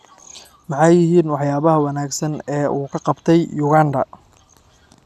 Maxay yihiin waxyaabaha wanaagsan ee uu ka qabtay Uganda?